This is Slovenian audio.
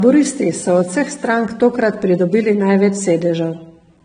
Laburisti so od vseh strank tokrat pridobili največ sedežev.